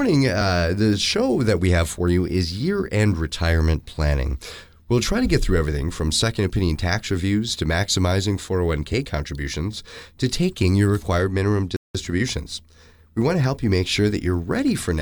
morning, uh, the show that we have for you is year end retirement planning. We'll try to get through everything from second opinion tax reviews to maximizing 401k contributions to taking your required minimum distributions. We want to help you make sure that you're ready for